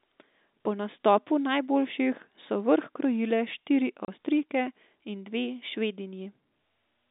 Po nastopu najboljših so vrh krojile štiri Avstrijke in dve Švedinji.